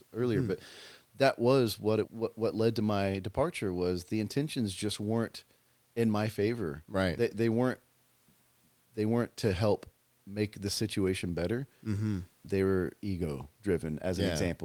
earlier mm but that was what, it, what what led to my departure was the intentions just weren't in my favor right they, they weren't they weren't to help make the situation better, mm-hmm. they were ego driven, as an yeah. example.